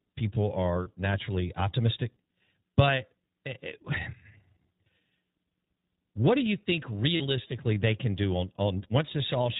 people are naturally optimistic. But it, eh, eh, what do you think realistically they can do on on once this all